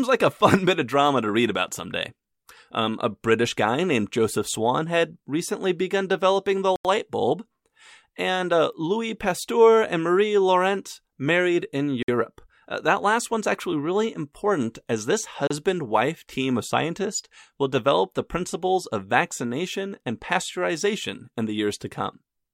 like a fun bit of drama to read about someday. Um, a British guy named Joseph Swan had recently begun developing the light bulb, and uh, Louis Pasteur and Marie Laurent married in Europe. Uh, that last one's actually really important as this husband wife team of scientists will develop the principles of vaccination and pasteurization in the years to come.